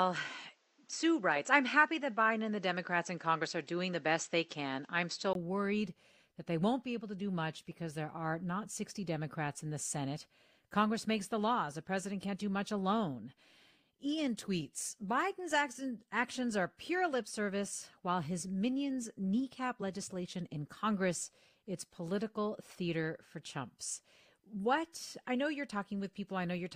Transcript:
Sue writes, I'm happy that Biden and the Democrats in Congress are doing the best they can. I'm still worried that they won't be able to do much because there are not 60 Democrats in the Senate. Congress makes the laws. The president can't do much alone. Ian tweets Biden's actions are pure lip service, while his minions kneecap legislation in Congress. It's political theater for chumps. What I know you're talking with people, I know you're